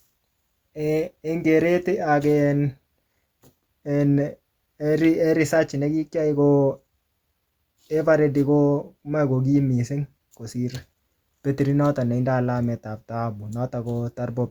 um en keret ak um en research ne kikiae, ko everready komache kokim missing kosire betirit notok netindoi alamet nebo dhahabu, notok ko turbo